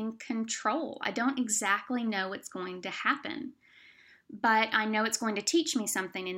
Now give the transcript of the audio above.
in control. I don't exactly know what's going to happen, but I know it's going to teach me something in